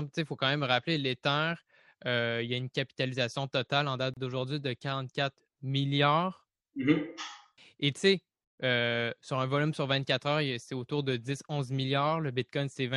il faut quand même rappeler l'Ether, il y a une capitalisation totale en date d'aujourd'hui de 44 milliards. Mmh et tu sais, euh, sur un volume sur 24 heures, c'est autour de 10-11 milliards. Le Bitcoin, c'est